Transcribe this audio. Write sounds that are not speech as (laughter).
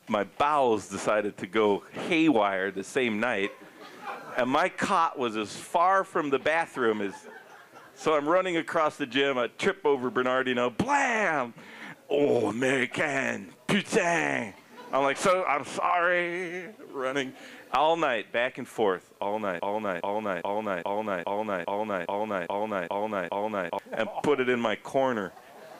my bowels decided to go haywire the same night. And my cot was as far from the bathroom as. So I'm running across the gym. I trip over Bernardino. Blam! Oh, American! Putain! I'm like, so I'm sorry, running all night, back and forth, all night, and (laughs) put it in my corner.